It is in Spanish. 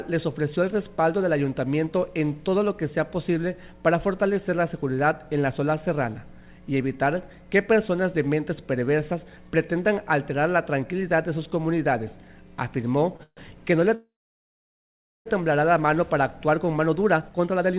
les ofreció el respaldo del ayuntamiento en todo lo que sea posible para fortalecer la seguridad en la zona serrana y evitar que personas de mentes perversas pretendan alterar la tranquilidad de sus comunidades. Afirmó que no le temblará la mano para actuar con mano dura contra la